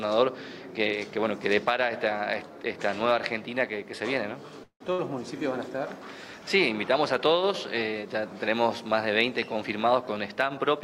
vicegobernador, que, que bueno, que depara esta, esta nueva Argentina que, que se viene. ¿no? ¿Todos los municipios van a estar? Sí, invitamos a todos, eh, ya tenemos más de 20 confirmados con stand propios,